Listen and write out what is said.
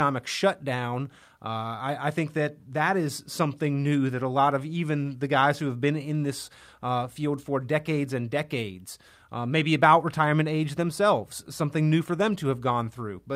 economic shutdown. Uh, I, I, think that that is something new that a lot of even the guys who have been in this uh, field for decades and decades, uh, maybe about retirement age themselves, something new for them to have gone through.